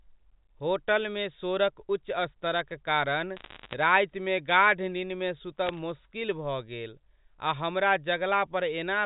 होटलमे शोरक उच्च स्तरक कारण रातिमे गाढ़ निन्नमे सुतब मोश्किल भऽ गेल आ हमरा जगला पर एना